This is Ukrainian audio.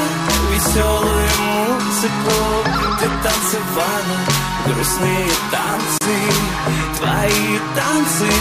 веселую музыку Ты танцевала грустные танцы Твои танцы